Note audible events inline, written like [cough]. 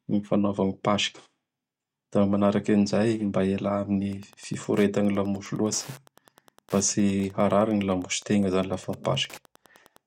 gny fanaova gnyy mpasoky. [noise] Da manaraky an'izay [noise] mba iala amin'ñy fiforetan'ny lamosy loatsy. [noise] Mba tsy harary [noise] gny lamositegna izany laha fa mipasoky. [noise]